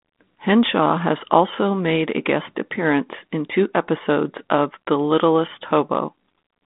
Henshaw has also made a guest appearance in two episodes of "The Littlest Hobo".